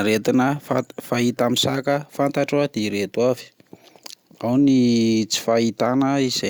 aretina fa-fahita amin'ny saka fantatro ah dia ireto avy, ao ny tsy fahitana izay